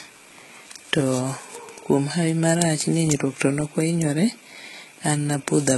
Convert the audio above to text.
to kuom hawi marach ni hinyruok to nokwahinyore an napodho